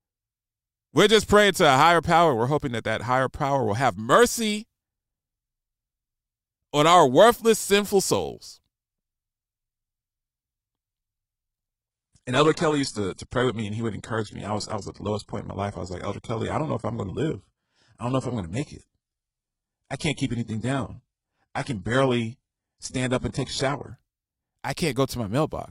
We're just praying to a higher power. We're hoping that that higher power will have mercy on our worthless, sinful souls. and Elder Kelly used to to pray with me, and he would encourage me. I was I was at the lowest point in my life. I was like, Elder Kelly, I don't know if I'm going to live. I don't know if I'm going to make it. I can't keep anything down. I can barely stand up and take a shower. I can't go to my mailbox.